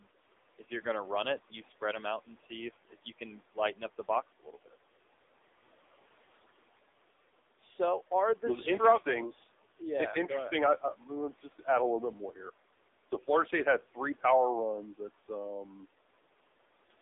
if you're going to run it, you spread them out and see if if you can lighten up the box a little bit. So are the interesting? struggles? Yeah, interesting. I, I, will just add a little bit more here. So Florida State had three power runs. That's um